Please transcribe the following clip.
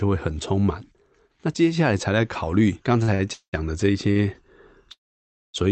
会很充满。那接下来才来考虑刚才讲的这些。所